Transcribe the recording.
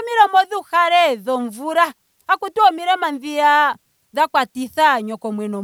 omilema odhuuhale dhomvula. haku tiwa omilema ndhiya dha kwatitha nyokomwenyo